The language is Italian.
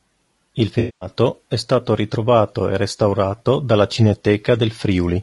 Il filmato è stato ritrovato e restaurato dalla Cineteca del Friuli.